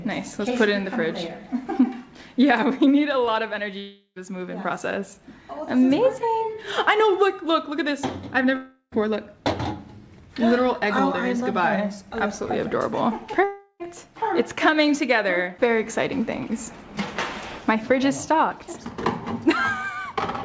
Nice, let's put it in the fridge. yeah, we need a lot of energy this move-in yes. process. Oh, Amazing. I know, look, look, look at this. I've never before, look. Literal egg oh, holders, oh, goodbye. Oh, Absolutely perfect. adorable. perfect. It's coming together. Very exciting things. My fridge is stocked.